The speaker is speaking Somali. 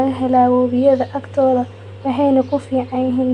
laga helaa webiyada agtooda waxayna ku fiican yihiin